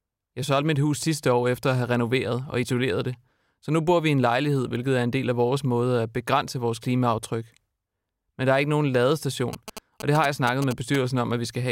Jeg solgte mit hus sidste år efter at have renoveret og isoleret det, så nu bor vi i en lejlighed, hvilket er en del af vores måde at begrænse vores klimaaftryk. Men der er ikke nogen ladestation, og det har jeg snakket med bestyrelsen om, at vi skal have.